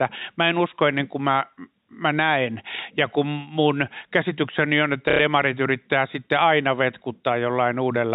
mä en usko ennen kuin mä mä näen. Ja kun mun käsitykseni on, että demarit yrittää sitten aina vetkuttaa jollain uudella,